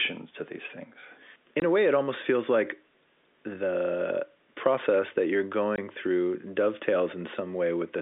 to these things. In a way, it almost feels like the process that you're going through dovetails in some way with the